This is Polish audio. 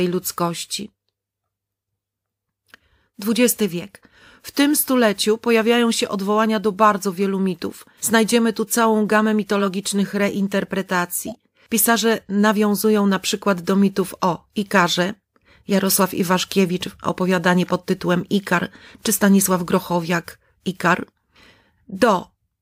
ludzkości. XX wiek. W tym stuleciu pojawiają się odwołania do bardzo wielu mitów. Znajdziemy tu całą gamę mitologicznych reinterpretacji. Pisarze nawiązują na przykład do mitów o Ikarze, Jarosław Iwaszkiewicz, opowiadanie pod tytułem Ikar, czy Stanisław Grochowiak, Ikar, do